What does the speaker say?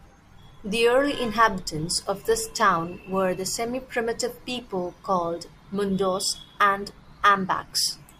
The early inhabitants of this town were the semi-primitive people called "Mundos" and "Ambaks".